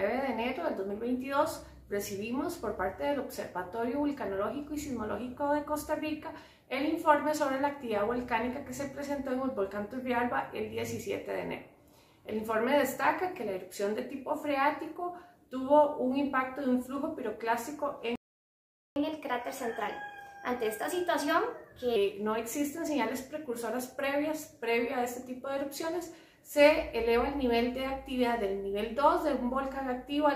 de enero del 2022, recibimos por parte del Observatorio Vulcanológico y Sismológico de Costa Rica el informe sobre la actividad volcánica que se presentó en el volcán Turrialba el 17 de enero. El informe destaca que la erupción de tipo freático tuvo un impacto de un flujo piroclástico en el cráter central. Ante esta situación, que no existen señales precursoras previas previa a este tipo de erupciones, se eleva el nivel de actividad del nivel 2 de un volcán activo al